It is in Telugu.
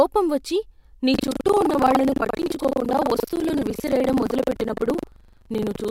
కోపం వచ్చి, నీ చుట్టూ ఉన్న వాళ్ళను పట్టించుకోకుండా వస్తువులను విసిరేయడం మొదలుపెట్టినప్పుడు నిన్ను